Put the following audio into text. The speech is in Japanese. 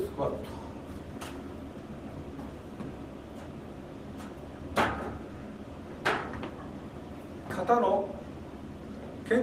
スクワット肩の肩